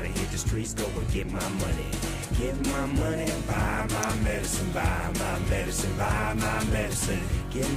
hit the streets, go and get my money. Get my money, buy my medicine, buy my medicine, buy my medicine. Get